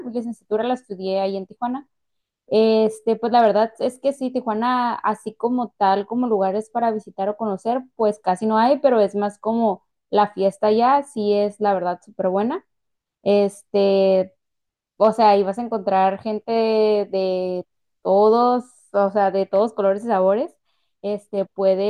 mi licenciatura la estudié ahí en Tijuana. Este, pues la verdad es que sí, Tijuana, así como tal, como lugares para visitar o conocer, pues casi no hay, pero es más como la fiesta allá, sí es la verdad súper buena. Este, O sea, ahí vas a encontrar gente de todos, o sea, de todos colores y sabores. Este, puedes,